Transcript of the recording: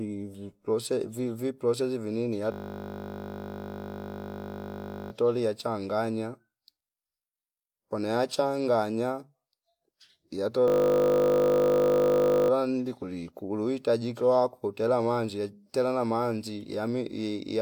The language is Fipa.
vi- viplose vi- viplose vini niatolia changanya kone achanganya yatola ndikuli kuli- kuli itajika wakutela manzie tela na manzi yami ii- iyavi